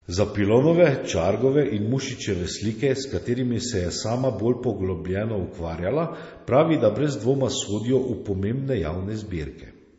Za Pilonove, Čargove in Mušičeve slike, s katerimi se je sama bolj poglobljeno ukvarjala, pravi, da brez dvoma sodijo v pomembne javne zbirke.